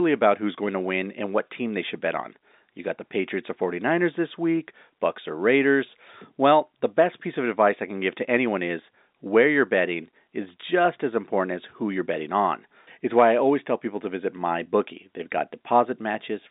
about who's going to win and what team they should bet on. You got the Patriots or 49ers this week, Bucks or Raiders. Well, the best piece of advice I can give to anyone is where you're betting is just as important as who you're betting on. It's why I always tell people to visit MyBookie. They've got deposit matches,